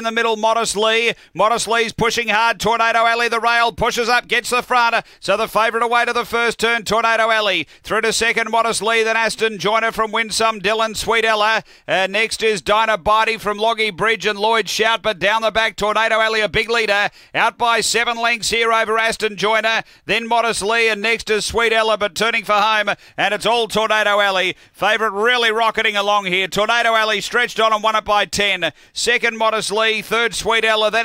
the middle, Modest Lee. Modest Lee's pushing hard. Tornado Alley, the rail, pushes up, gets the front. So the favourite away to the first turn, Tornado Alley. Through to second, Modest Lee, then Aston Joiner from Winsome, Dylan Sweet Ella. Uh, next is Dinah Barty from Loggy Bridge and Lloyd Shout, but down the back, Tornado Alley, a big leader. Out by seven lengths here over Aston Joiner, then Modest Lee, and next is Sweet Ella, but turning for home, and it's all Tornado Alley. Favourite really rocketing along here. Tornado Alley stretch stretched on and won it by 10. Second, Modest Lee. Third, Sweet Ella. Then